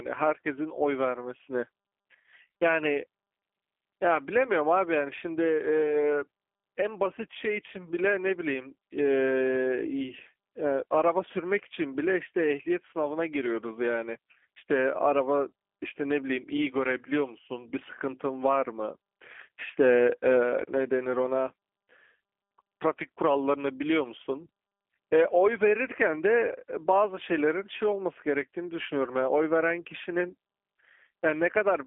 herkesin oy vermesine. Yani ya bilemiyorum abi yani şimdi eee, en basit şey için bile ne bileyim eee, iyi, eee, araba sürmek için bile işte ehliyet sınavına giriyoruz yani. İşte araba işte ne bileyim iyi görebiliyor musun? Bir sıkıntın var mı? İşte eee, ne denir ona? Trafik kurallarını biliyor musun? E, oy verirken de bazı şeylerin şey olması gerektiğini düşünüyorum. Yani oy veren kişinin yani ne kadar